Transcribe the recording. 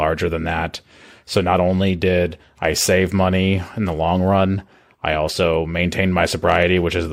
larger than that. So not only did I save money in the long run, I also maintained my sobriety, which is the